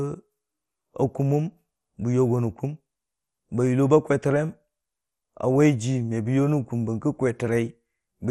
kʊmmən bə yogo nən kʊm, bə yʊlobə kwitirəm ə waiji me bəyo rə kʊm bərki kwitirəi bə rə kʊm bərki kwitirəi bə